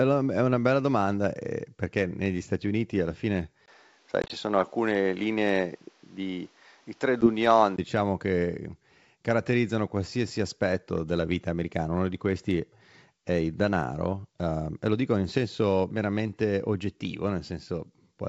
è una bella domanda, eh, perché negli Stati Uniti alla fine, sai, ci sono alcune linee di, di trade union, diciamo, che caratterizzano qualsiasi aspetto della vita americana. Uno di questi è il denaro, eh, e lo dico in senso meramente oggettivo, nel senso può mhm.